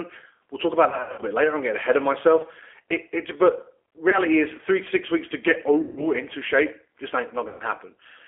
We'll talk about that a little bit later. I'm getting ahead of myself. It, it, but reality is three to six weeks to get overall into shape just ain't not going happen.